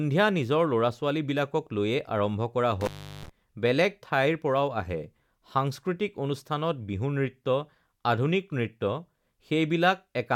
সন্ধিয়া নিজৰ ল'ৰা-ছোৱালাী বিলাকক লৈয়ে আৰম্ভ কৰা বেলেগ ঠাইৰপৰাও আহে সাংস্কৃতিক অনুষ্ঠানত বিহু নৃত্য আধুনিক নৃত্য সেইবিলাক